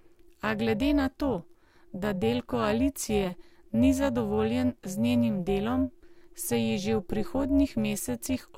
A glede na to, da del koalicije ni zadovoljen z njenim delom, se ji že v prihodnjih mesecih